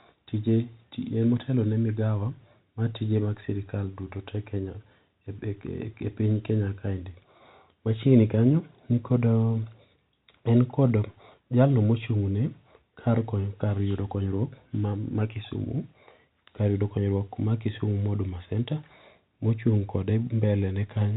tije otelo ne migawa mar tije mag sirikal duto kenya epiny kenya ka endi. Machiegni kanyo en kod jalo mochung ne kar yudo konyruok ma kisumu kar yudo konyruok ma Kisumu ma Huduma centre.] Mochung' kode mbele ne kanyo